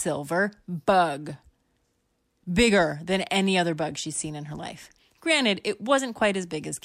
silver bug, bigger than any other bug she's seen in her life. Granted, it wasn't quite as big as